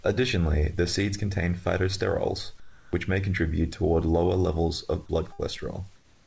Additionally, the seeds contain phytosterols which may contribute toward lower levels of blood cholesterol.